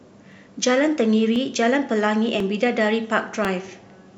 Jalan Tenggiri Jalan Pelangi and Bidadari Park Drive